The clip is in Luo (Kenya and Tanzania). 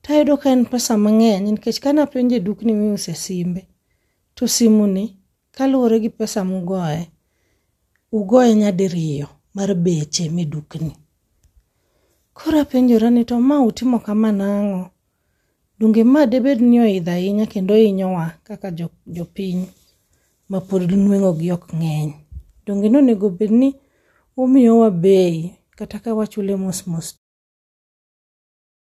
tayudo ka en pesa mang'eny nikech kana penjo dukni miuse simbe to simu ni kaluwore gi pesa mugoye ugoye nyadiriyo mar beche me dukni. Koro apenjora ni to ma utimo kama nang'o. Donge ma dibed ni oidho ahinya kendo hinyowa kaka jopiny mapod nweng'o gi ok ng'eny. Donge onego bed ni umiyo wa bei kata ka wachule mos mos to en bei ma ok